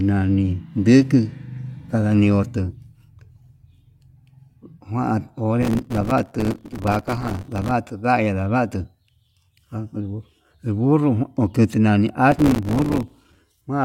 nani nduku andaniotu kuan onre ndavatuu vaca jan ndavatu ndai, ndedadatu a burro ho kiti nani asno ananró